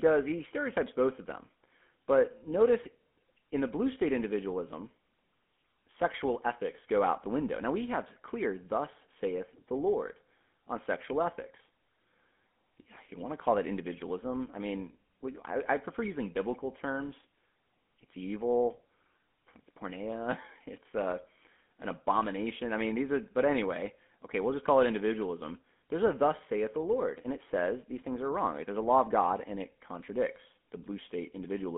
does. He stereotypes both of them, but notice in the blue state individualism, sexual ethics go out the window. Now we have clear, thus saith the Lord on sexual ethics. If you want to call that individualism, I mean, I, prefer using biblical terms. It's evil. It's porneia. It's uh, an abomination. I mean, these are, but anyway, okay, we'll just call it individualism there's a thus saith the Lord, and it says these things are wrong. Like there's a law of God, and it contradicts the blue state individualism.